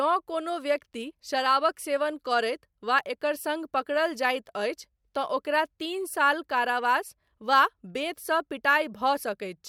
जँ कोनो व्यक्ति शराबक सेवन करैत वा एकर सङ्ग पकड़ल जाइत अछि तँ ओकरा तीन साल कारावास वा बेंतसँ पिटाइ भऽ सकैत